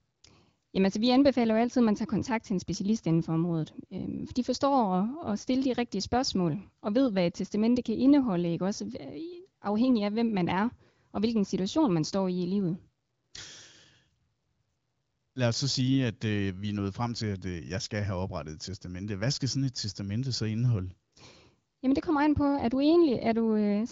Jamen altså, vi anbefaler jo altid, at man tager kontakt til en specialist inden for området. Øhm, for de forstår at, at stille de rigtige spørgsmål, og ved, hvad et testamente kan indeholde, ikke? også øh, afhængig af, hvem man er, og hvilken situation man står i i livet. Lad os så sige, at øh, vi er nået frem til, at øh, jeg skal have oprettet et testamente. Hvad skal sådan et testamente så indeholde? Jamen det kommer an på, er du enlig, er du øh,